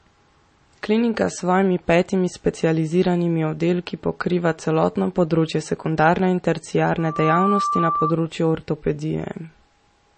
Klinika s svojimi petimi specializiranimi oddelki pokriva celotno področje sekundarne in terciarne dejavnosti na področju ortopedije.